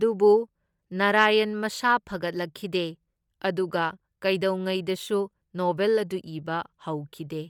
ꯑꯗꯨꯕꯨ ꯅꯥꯔꯥꯌꯟ ꯃꯁꯥ ꯐꯒꯠꯂꯛꯈꯤꯗꯦ ꯑꯗꯨꯒ ꯀꯩꯗꯧꯉꯩꯗꯁꯨ ꯅꯣꯚꯦꯜ ꯑꯗꯨ ꯏꯕ ꯍꯧꯈꯤꯗꯦ꯫